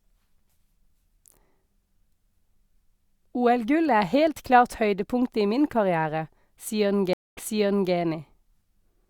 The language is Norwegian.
- OL-gullet er helt klart høydepunktet i min karriere, sier Ngeny.